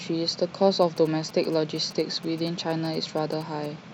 countries the cost of domestic logistics within China is rather high